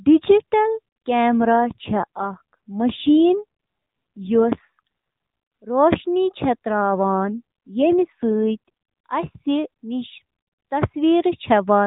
digital camera, یتھ digicam تہِ ونان چھِ، چھُ اکھ کیمرا یُس ڈیجیٹل میموری منٛز فوٹو